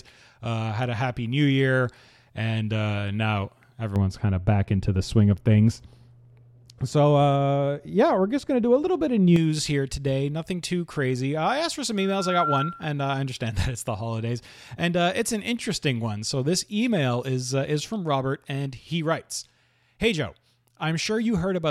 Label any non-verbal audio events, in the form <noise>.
uh, had a happy new year, and uh, now everyone's kind of back into the swing of things. So, uh, yeah, we're just going to do a little bit of news here today. Nothing too crazy. I asked for some emails. I got one, and uh, I understand <laughs> that it's the holidays, and uh, it's an interesting one. So, this email is uh, is from Robert, and he writes. Hey, Joe. I'm sure you heard about